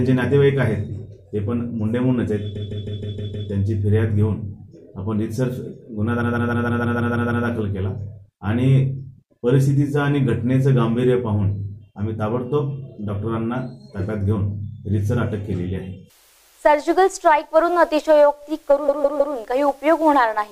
त्यांचे नातेवाईक आहेत ते पण मुंडेमुंडच आहेत त्यांची फिर्याद घेऊन आपण रिसर्च गुन्हा दाखल केला आणि परिस्थितीचं आणि घटनेचं गांभीर्य पाहून आम्ही ताबडतोब डॉक्टरांना ताब्यात घेऊन रितसर अटक केलेली आहे सर्जिकल स्ट्राईक वरून अतिशयोक्ती करून काही उपयोग होणार नाही